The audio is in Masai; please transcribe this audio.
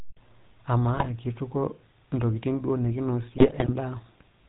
Amaa, keitukuo ntokitin duo nikinosie endaa?